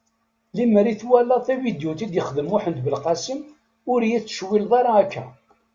Limer i twalaḍ tavidyut i d-yexdem Muḥend Belqasem ur iyi-tettcewwileḍ ara akka.